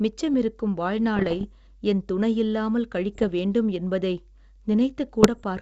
மிச்சமிருக்கும் வாழ்நாளை என் துணை இல்லாமல் கழிக்கவேண்டும் என்பதை நினைத்துக் கூடப்